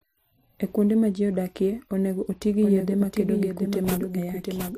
E kuonde ma ji odakie, onego oti gi yedhe makedo gi kute mag ayaki.